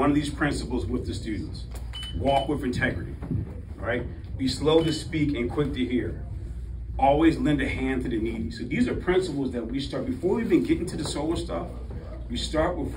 of these principles with the students. Walk with integrity, right? Be slow to speak and quick to hear. Always lend a hand to the needy. So these are principles that we start, before we even get into the solar stuff, we start with